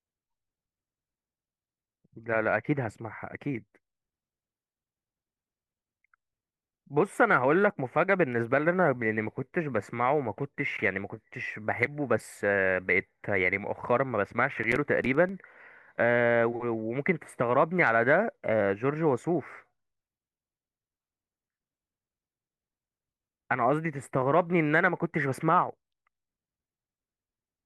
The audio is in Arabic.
لا لا أكيد هسمعها أكيد بص أنا هقول لك مفاجأة بالنسبة لي أنا لأني ما كنتش بسمعه وما كنتش يعني ما كنتش بحبه بس آه، بقيت يعني مؤخرا ما بسمعش غيره تقريبا آه، و- وممكن تستغربني على ده آه، جورج وسوف انا قصدي تستغربني ان انا ما كنتش بسمعه